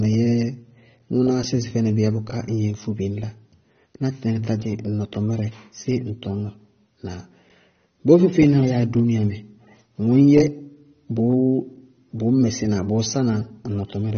yɛ ŋʋnáá sísɩ fɛnɩ bíí yá bʋká ŋñ fú bɩ ŋñlá. Ná tɩtɩŋɛ tá dzɩŋ ŋ nɔtɔmírɛ séé ŋ tɔñɔɔ. Ŋnáa? Bɔɔ feé-feée náa yáa dúúniayamɛ, ŋwɛ ŋñyɛ bʋʋ mɛsína bʋʋ sána ŋ nɔtɔmírɛɛ